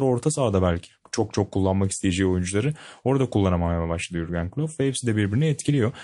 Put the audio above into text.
orta sahada belki çok çok kullanmak isteyeceği oyuncuları orada kullanamaya başlıyor Jurgen Klopp ve hepsi de birbirini etkiliyor.